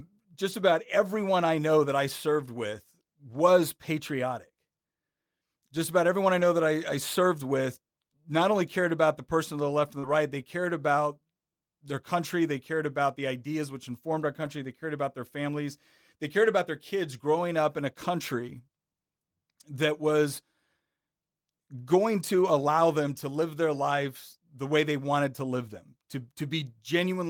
just about everyone I know that I served with was patriotic. Just about everyone I know that I, I served with not only cared about the person to the left and the right, they cared about their country, they cared about the ideas which informed our country, they cared about their families, they cared about their kids growing up in a country that was going to allow them to live their lives the way they wanted to live them, to, to be genuinely